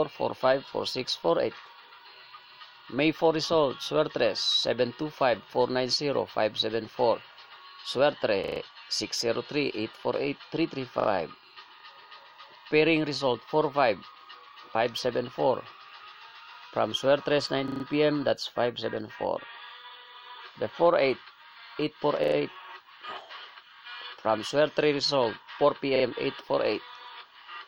from Suerte result 4 p.m. 848.